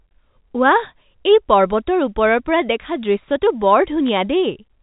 ৱাহ! এই পৰ্বতৰ ওপৰৰ পৰা দেখা দৃশ্যটো বৰ ধুনীয়া দেই!